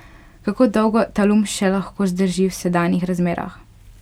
Kako dolgo Talum še lahko zdrži v sedanjih razmerah?